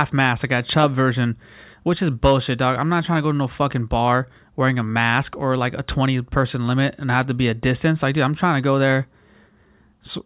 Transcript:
mask, I a Chubb version, which is bullshit, dog. I'm not trying to go to no fucking bar wearing a mask or like a 20 person limit and have to be a distance. Like, dude, I'm trying to go there so,